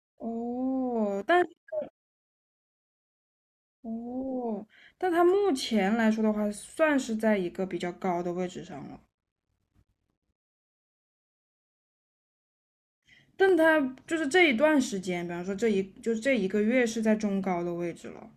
哦，但哦，但它目前来说的话，算是在一个比较高的位置上了。但它就是这一段时间，比方说这一就这一个月是在中高的位置了。